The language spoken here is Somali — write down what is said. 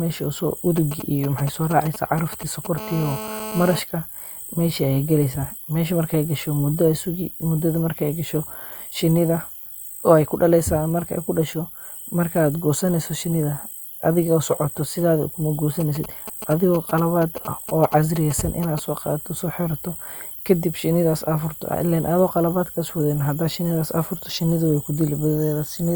mesh usoordi maxay soraci carafti sokorti iyo marashka, meshi ayay galeysa, meshi markay gasho, mudo aya sugi, mudada markay gasho, shinida way kudaleysa, marka kudasho, markad gosaneyso shinida, adhigo socoto sidada maugoysaneysidh, adhiga qalabad ah oo casriyeysan inad sogato so xirato, kadib shinidas aad furfurto, ilen adho qaalab markas wadanin xadad shinidas aad furto, shinida way kudili, shinida